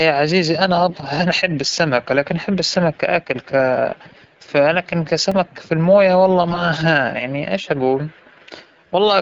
الكثير عن عالم الكائنات البحرية والأسماك وهذى الشغلات وهكذا, لكن